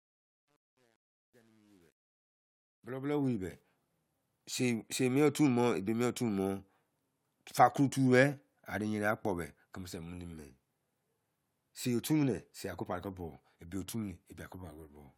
bilou genimi ye be buloru bilouowei be seimien otu mo ebi mienotu mo fakoro tube ari yerin akpo be kimi se mo nim i be sei otumini ebi aku paraki bo